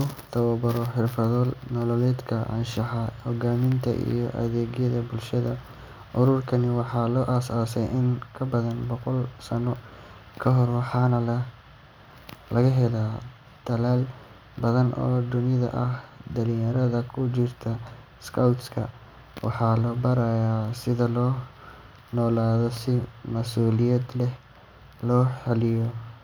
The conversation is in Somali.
tababaro xirfado nololeed, anshax, hogaamin iyo adeeg bulshada. Ururkan waxaa la aasaasay in ka badan boqol sano ka hor, waxaana laga helaa dalal badan oo dunida ah. Dhalinyarada ku jirta scouts waxaa la barayaa sida loo noolaado si mas’uuliyad leh, loo xalliyo